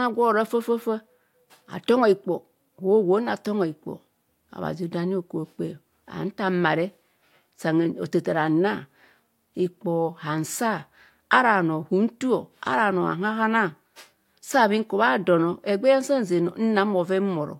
agwo. Oro afafafa atongo hikpor. Obhazi do ani hokubho. Okpe, ano nta mar. Othathara hanang. Hikpo hansa, ara bhanoo huntuo, ara bhanoo hanhahana. Sa bhinku bha a dono eghee. Ja nsa nze no nang bheven. Mbhoro